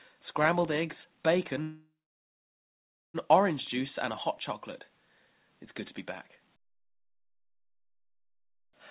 scrambled eggs, bacon, orange juice, and a hot chocolate. It's good to be back.